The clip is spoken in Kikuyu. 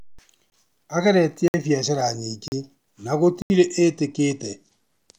Ageretie biacara nyingĩ na gũtirĩ ĩtĩkĩte.